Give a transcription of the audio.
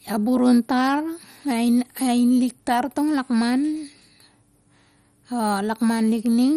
A burun tar, a ain lik tar tong lakman, a lakman lik ning